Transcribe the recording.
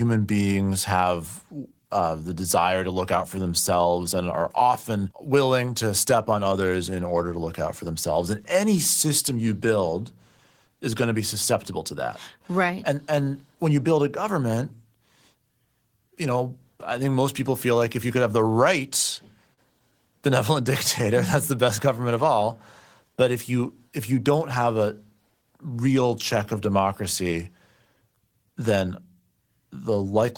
Human beings have uh, the desire to look out for themselves and are often willing to step on others in order to look out for themselves. And any system you build is going to be susceptible to that. Right. And and when you build a government, you know, I think most people feel like if you could have the right benevolent dictator, that's the best government of all. But if you if you don't have a real check of democracy, then the likelihood